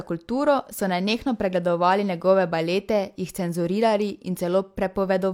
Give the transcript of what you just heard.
kulturo, so nenehno pregledovali njegove balete, jih cenzurirali in celo prepovedovali.